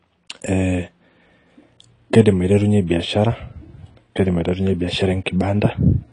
kaidim aiterunyie biashara enkibanda amu